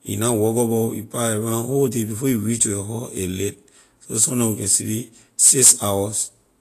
you na walkorbor you pa around whole day before you reach to your house a late so sometime we can slee six hour